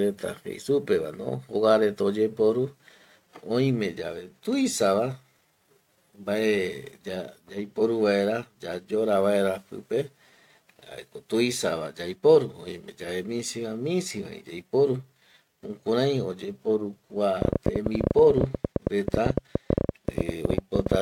reta jei supevano kua reta oyeporu oime yave tuisava mbae ya yaiporu vaera yayora vaera pipe jaeko tuisava yaiporu oime yae misiva, misivavi yaiporu, jukurai oyeporu kua tembiporu reta eh oipota